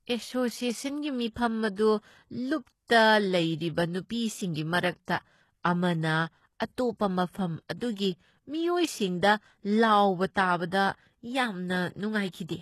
ꯑꯦꯁꯣꯁꯤꯑꯦꯁꯟꯒꯤ ꯃꯤꯐꯝ ꯑꯗꯨ ꯆꯨꯞꯗ ꯂꯩꯔꯤꯕ ꯅꯨꯄꯤꯁꯤꯡꯒꯤ ꯃꯔꯛꯇ ꯑꯃꯅ ꯑꯇꯣꯞꯄ ꯃꯐꯝ ꯑꯗꯨꯒꯤ ꯃꯤꯑꯣꯏꯁꯤꯡꯗ ꯂꯥꯎꯕ ꯇꯥꯕꯗ ꯌꯥꯝꯅ ꯅꯨꯡꯉꯥꯏꯈꯤꯗꯦ꯫